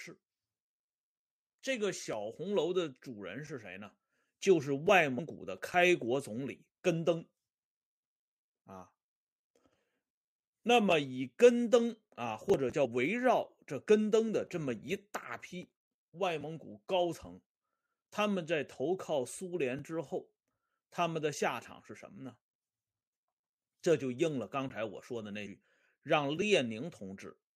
事。这个小红楼的主人是谁呢？就是外蒙古的开国总理根登。啊，那么以根登啊，或者叫围绕着根登的这么一大批外蒙古高层，他们在投靠苏联之后。他们的下场是什么呢？这就应了刚才我说的那句：“让列宁同志